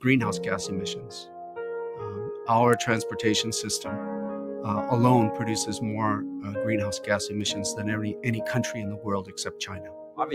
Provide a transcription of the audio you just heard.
greenhouse gas emissions. Um, our transportation system uh, alone produces more uh, greenhouse gas emissions than any, any country in the world except China. Obvious